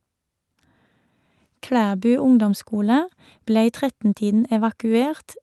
Klæbu ungdomsskole ble i 13-tiden evakuert